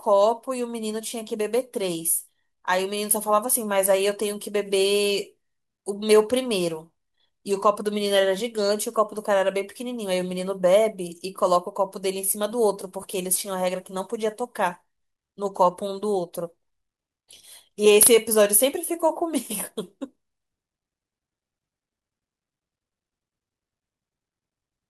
copo e o menino tinha que beber três. Aí o menino só falava assim, mas aí eu tenho que beber. o meu primeiro. E o copo do menino era gigante, e o copo do cara era bem pequenininho. Aí o menino bebe e coloca o copo dele em cima do outro, porque eles tinham a regra que não podia tocar no copo um do outro. E esse episódio sempre ficou comigo.